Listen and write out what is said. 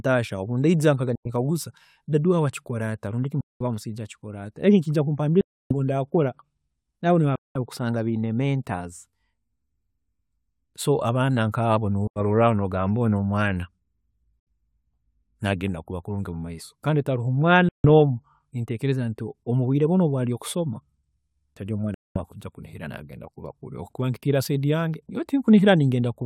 entashya, obundaija ninyikaraga ninkaguza daddy waawe akikola ata, rundi ki waawe omusaija akikola ata, eki nikiija kumpaambiriza nobu ndaakora, nibo abo abu okusanda baine mentors, so abaana nkaabo nobaroorraho nogamba nti ogu omwaana, nagenda kuba kulungi mumaiso kandi tiharoho mwaana noomu ninkuteekereza nti omubwiire bunu obu arikusoma nti hati omwaana ogu niinihira naija kuba kulungi obu nkuba nkitiire ha side yange, nyowe tinkunihira nti ninyija kuba